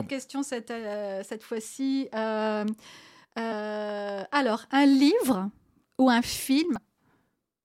Une question cette, euh, cette fois-ci. Euh, alors, un livre ou un film